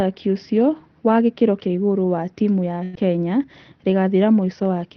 muthaki ũcio wa gĩkĩro kĩa igũrũ wa timũ ya Kenya rĩgathira mwĩco wa